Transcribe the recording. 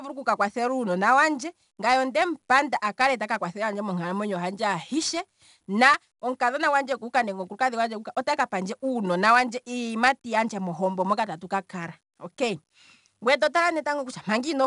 vulu okuka kwathela uunona wandje, ngaye ondemu panda aka kale ta kwathelendje monkalamwenyo handje ahishe, na omukulukadhi gwandje otaka pandje uunona wandje, iiyimati yandje mohombo moka tatu ka kala, okay, ngweye to tala ne kutya manga ino